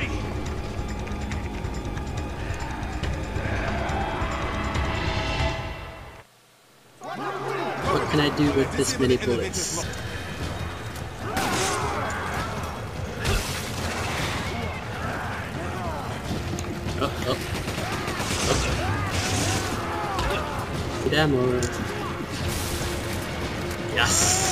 What can I do with this many bullets? Oh. Oh. need ammo. Yes!